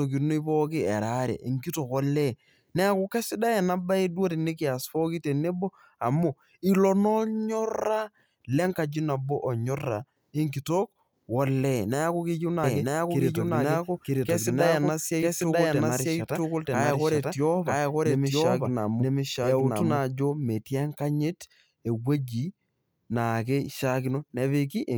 pookin era aare enkitok oo lee neaku kesidai ena bae duo tenikias pookin tenebo amuu iloo naa olnyora le nkaji nabo onyora le nkitok oo lee neaku keyieu naa keretokinoi neaku kesidai ena siai tukul tena rishata kake kore tiopa nemeshiakino amuu eutu naa ajo metii enkanyit ewueji naishiaakino nepik